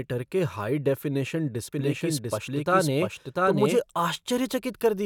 के high definition display की स्पष्टता ने तो मुझे आश्चर्यचकित कर